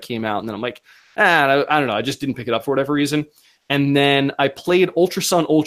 came out, and then I'm like, ah, I, I don't know, I just didn't pick it up for whatever reason. And then I played Ultra Sun, Ultra